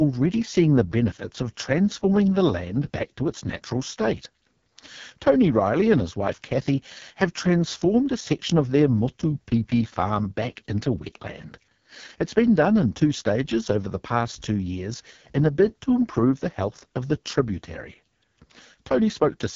already seeing the benefits of transforming the land back to its natural state. Tony Riley and his wife Kathy have transformed a section of their Motupipi farm back into wetland. It's been done in two stages over the past two years in a bid to improve the health of the tributary. Tony spoke to